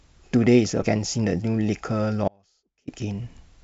today is A weekend since the new liquor laws kicked in